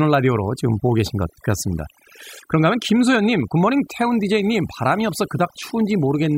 라디오로 지금 보고 계신 것 같습니다. 그런가 하면 김소연님, 굿모닝 태훈 DJ님, 바람이 없어 그닥 추운지 모르겠는